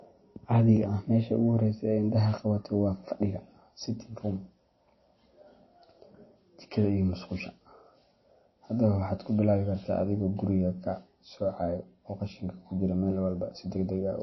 caadiga ah, meesha ugu horreysa ee indhaha qabata waa fadhiga sitting room, jikada, iyo musqusha. Haddaba, waxaad ku bilaabi kartaa adigoo guriga kala soocaya oo qashinka ku jira meel walba si degdeg ah